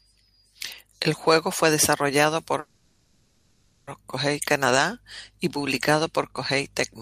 El juego fue desarrollado por Koei Canadá y publicado por Koei Tecmo.